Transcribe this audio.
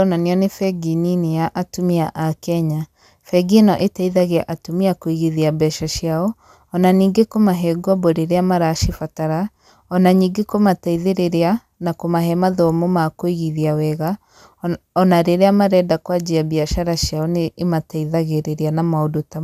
kĩronania nĩ bengi nini ya atumia a Kenya. Bengi ĩno ĩteithagia atumia kũigithia mbeca ciao,o na ningĩ kũmahe ngombo rĩrĩa maracibatara ,o na ningĩ kũmateithĩrĩria na kũmahe mathomo ma kũigithia wega,o na rĩrĩa marenda kwanjia biacara ciao nĩ ĩmateithagĩrĩria na maũndũ ta